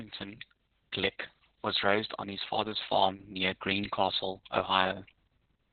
Washington Glick was raised on his father's farm near Greencastle, Ohio.